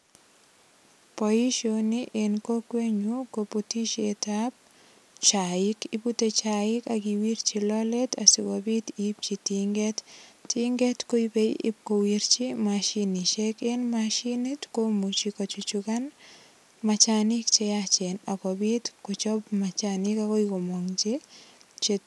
Boisioni eng kokwenyu kobutisietab chaik. Ibute chaik ak iwirchi lolet asigopit iwirchi tinget. Tinget koipei ipkowirchi mashinisiek. En mashinit komuche kochuchugan machanik che yaachen ak kopit kochop machanik agoi komong che